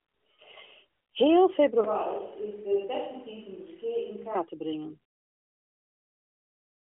Heal febrewaris is de bêste tiid om de skea yn kaart te bringen.